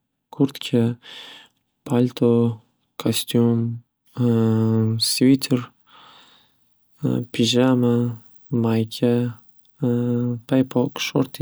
kurtka, palto', kastyum, svitr, pijama, mayka, paypoq, sho'rtik.